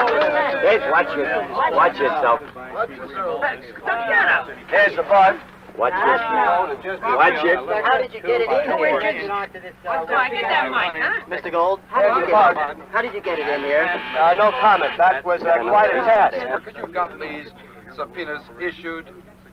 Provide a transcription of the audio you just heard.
watch, watch yourself. Here's the bug. Watch Watch it. How did you get it in? Mr. Gold, how did, you get, how did you get it in here? Uh, no comment. That was uh, quite a task. Could you have gotten these subpoenas issued